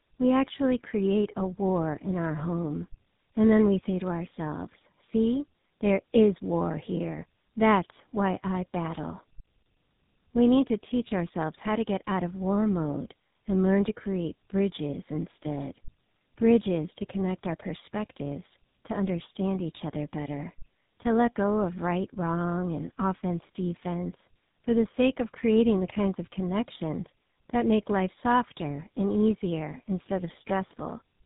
we actually create a war in our home. And then we say to ourselves, see, there is war here. That's why I battle. We need to teach ourselves how to get out of war mode and learn to create bridges instead. Bridges to connect our perspectives, to understand each other better, to let go of right wrong and offense defense for the sake of creating the kinds of connections that make life softer and easier instead of stressful,